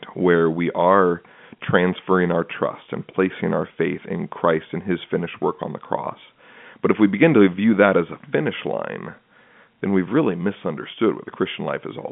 where we are transferring our trust and placing our faith in Christ and his finished work on the cross. But if we begin to view that as a finish line, then we've really misunderstood what the Christian life is all